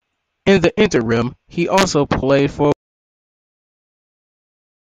In the interim, he also played for Harlequins,